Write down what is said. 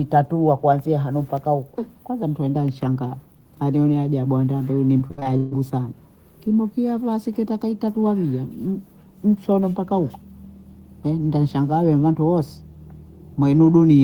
nkiitatua kuanzia hano mpaka huku kwanza mtu aenda anishangaa anionea ajabu anda ambie huyu ni mtu wa ajabu sana kimo kiye avaa siketi akaitatua viya m- mshono mpaka huko ndanshangaa envantu wose mwaiduduniani